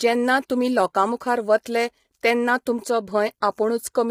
जेन्ना तुमी लोकां मुखार वतले तेन्ना तुमचो भंय आपूणच कमी